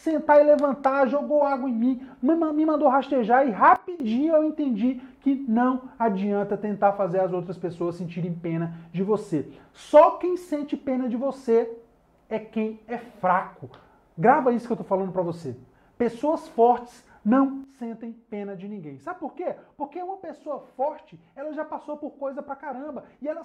sentar e levantar, jogou água em mim, me mandou rastejar e rapidinho eu entendi que não adianta tentar fazer as outras pessoas sentirem pena de você. Só quem sente pena de você é quem é fraco. Grava isso que eu tô falando para você. Pessoas fortes não sentem pena de ninguém. Sabe por quê? Porque uma pessoa forte, ela já passou por coisa pra caramba e ela